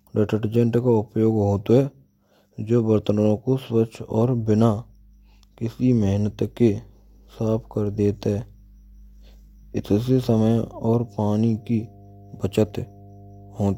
detergent ka upayog hoto hain. Jo bartanon ko svachchh aur bina kisee mehanat ke saaph kar dete hain. Ithi smay pani ki bchat hoat